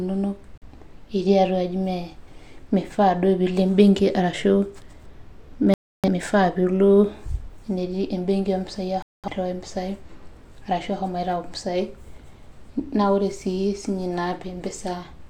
inono itiibatua aji mifaa pilo embenki ashu mifaapilo embenki aitau mpisaiashu eshomoita apik mpisai ore si inapp empesa